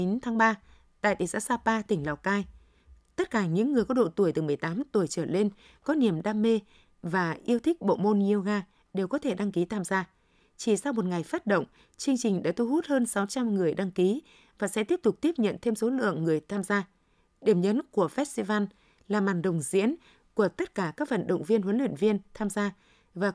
tháng 3 tại thị xã Sapa, tỉnh Lào Cai. Tất cả những người có độ tuổi từ 18 tuổi trở lên có niềm đam mê và yêu thích bộ môn yoga đều có thể đăng ký tham gia. Chỉ sau một ngày phát động, chương trình đã thu hút hơn 600 người đăng ký và sẽ tiếp tục tiếp nhận thêm số lượng người tham gia. Điểm nhấn của festival là màn đồng diễn của tất cả các vận động viên huấn luyện viên tham gia và